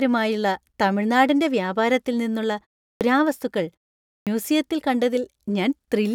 തമിഴ്‌നാടിന്‍റെ വ്യാപാരത്തിൽ നിന്നുള്ള പുരാവസ്തുക്കൾ മ്യൂസിയത്തിൽ കണ്ടതിൽ ഞാൻ